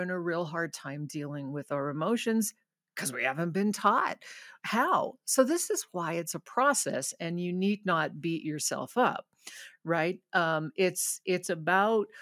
a real hard time dealing with our emotions because we haven't been taught how. So, this is why it's a process and you need not beat yourself up right um, it's it's about